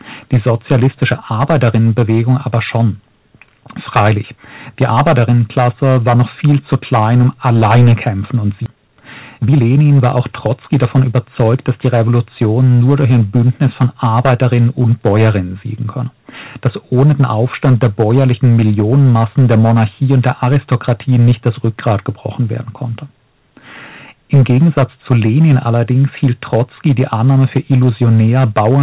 die sozialistische Arbeiterinnenbewegung aber schon. Freilich, die Arbeiterinnenklasse war noch viel zu klein, um alleine kämpfen und siegen Wie Lenin war auch Trotzki davon überzeugt, dass die Revolution nur durch ein Bündnis von Arbeiterinnen und Bäuerinnen siegen kann. Dass ohne den Aufstand der bäuerlichen Millionenmassen der Monarchie und der Aristokratie nicht das Rückgrat gebrochen werden konnte. Im Gegensatz zu Lenin allerdings hielt Trotzki die Annahme für illusionär, Bauerntum